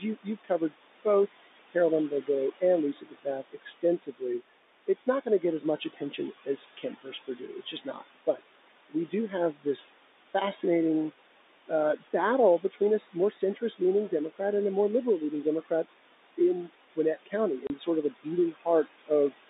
you you've covered both Carolyn Bourdeaux and Lucy McBath extensively it's not going to get as much attention as Kemp versus Perdue. It's just not. But we do have this fascinating uh, battle between a more centrist leaning Democrat and a more liberal leaning Democrat in Gwinnett County, in the sort of the beating heart of